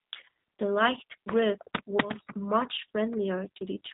The "liked" group was much friendlier to each